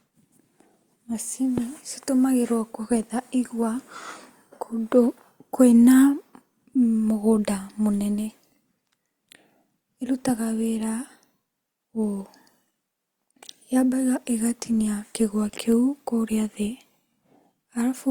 Macini citũmagĩrwo kũgetha igwa kũndũ kwĩna mũgũnda mũnene. Irutaga wĩra ũũ. Yambaga igatinia kĩgwa kĩu kũrĩa thĩ, arafu